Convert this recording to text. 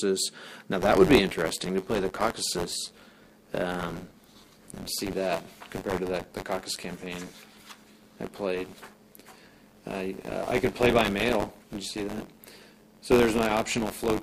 Now that would be interesting to play the Caucasus um, and see that compared to that the Caucasus campaign I played. Uh, uh, I could play by mail. Did you see that? So there's my optional flow